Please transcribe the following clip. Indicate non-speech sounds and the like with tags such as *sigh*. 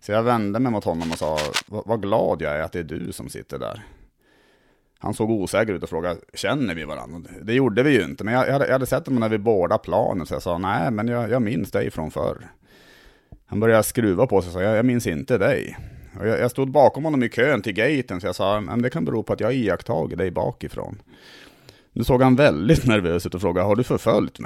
Så jag vände mig mot honom och sa, vad glad jag är att det är du som sitter där han såg osäker ut och frågade känner vi varandra? Det gjorde vi ju inte, men jag, jag hade sett honom när vi båda planen, så jag sa nej, men jag, jag minns dig från förr. Han började skruva på sig och sa jag, jag minns inte dig. Och jag, jag, stod bakom honom i kön till gaten, så jag sa men det kan bero på att jag iakttagit dig bakifrån. Nu såg han väldigt *laughs* nervös ut och frågade har du förföljt mig?